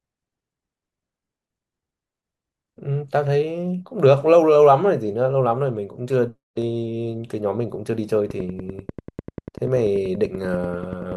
Ừ, tao thấy cũng được lâu lâu lắm rồi gì nữa lâu lắm rồi mình cũng chưa đi cái nhóm mình cũng chưa đi chơi thì thế mày định ờ,